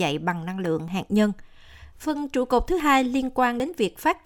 chạy bằng năng lượng hạt nhân. Phần trụ cột thứ hai liên quan đến việc phát